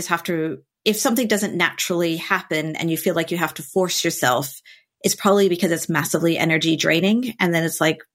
just have to, if something doesn't naturally happen and you feel like you have to force yourself, it's probably because it's massively energy draining. And then it's like,